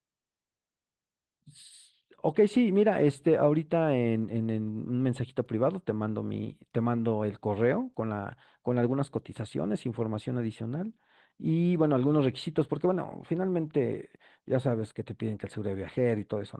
Ok, sí, mira, este, ahorita en, en- en un mensajito privado te mando mi, te mando el correo con la, con algunas cotizaciones, información adicional y bueno, algunos requisitos, porque bueno, finalmente ya sabes que te piden que el seguro de viajero y todo eso,